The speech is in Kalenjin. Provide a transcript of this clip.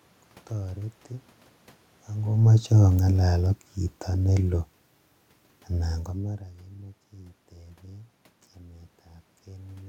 kotoretin yoon komoche ong'alal ak chito neloo anan komaran kokemoche itebeen chameetab kee